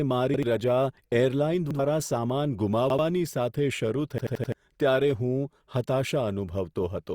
મારી રજા એરલાઈન દ્વારા સામાન ગુમાવવાની સાથે શરૂ થઈ, ત્યારે હું હતાશા અનુભવતો હતો.